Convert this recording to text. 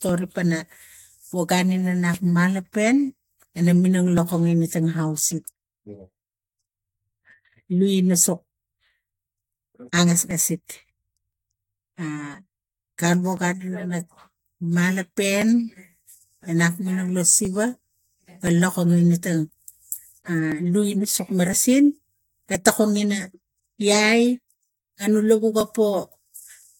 stori pana wo gun ina nakman apen anaminang la komuniti tono ausik lui sok angasgasi gun wok kgunim ina makpen a nakman la siva gunim ina makpen a nakman la siva alok komuniti lui ina sok marasin a tokun ina pia ano lav ga po